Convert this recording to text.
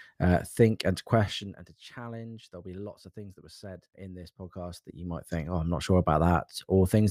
uh, think and to question and to challenge. There'll be lots of things that were said in this podcast that you might think, oh, I'm not sure about that, or things